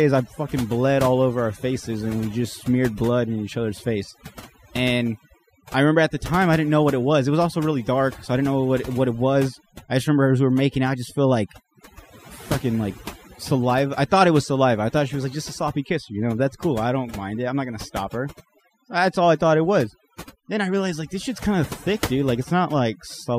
is I fucking bled all over our faces, and we just smeared blood in each other's face, and. I remember at the time I didn't know what it was. It was also really dark, so I didn't know what it, what it was. I just remember as we were making out, I just feel like fucking like saliva. I thought it was saliva. I thought she was like just a sloppy kisser. You know, that's cool. I don't mind it. I'm not gonna stop her. So that's all I thought it was. Then I realized like this shit's kind of thick, dude. Like it's not like